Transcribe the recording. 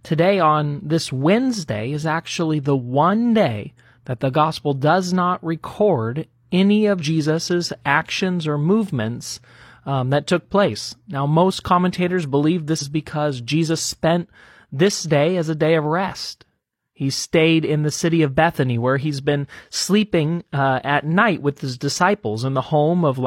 Today, on this Wednesday, is actually the one day that the Gospel does not record any of Jesus' actions or movements um, that took place. Now, most commentators believe this is because Jesus spent this day as a day of rest he stayed in the city of Bethany, where he's been sleeping uh, at night with his disciples in the home of